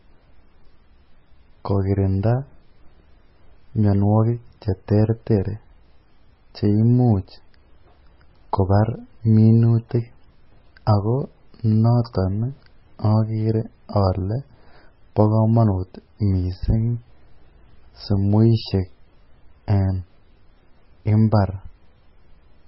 kokirinda mionwokik cheterter cheimuch kobar minutik ak ko noton okere olee bo komonut mising sumuishek en imbar.